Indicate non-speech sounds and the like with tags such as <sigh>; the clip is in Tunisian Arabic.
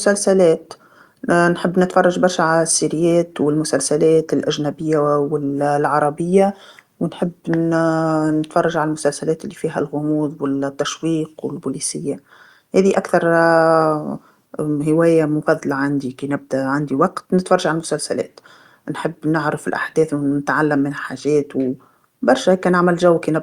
بالمسلسلات، <hesitation> نحب نتفرجا برشا على الأقراص المضغوطه والمسلسلات الأجنبيه و-والعربيه <hesitation> ونحب ن- نتفرج على المسلسلات اللي فيها الغموض والتشويق والبوليسيه، هاذي اكثر <hesitation> هوايه مفضله عندي كي نبدا عندي وقت نتفرج على المسلسلات، نحب نعرف الأحداث ونتعلم الحاجات وبرشا هكا نعمل جو كي